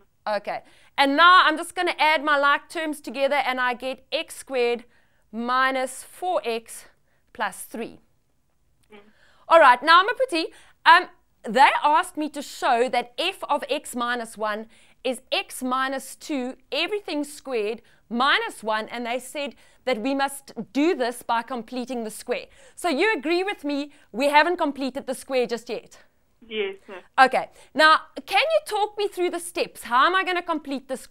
ma'am. Okay. And now I'm just going to add my like terms together and I get x squared minus 4x plus 3. Mm. All right, now I'm a pretty. Um, they asked me to show that f of x minus 1 is x minus 2, everything squared, minus 1, and they said that we must do this by completing the square. So you agree with me, we haven't completed the square just yet. Yes. Okay. Now, can you talk me through the steps? How am I going to complete the